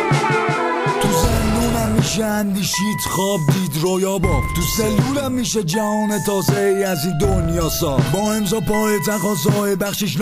میشه خواب دید رویا باف تو سلولم میشه جهان تازه ای از این دنیا سا با امضا پای تقاضای بخشش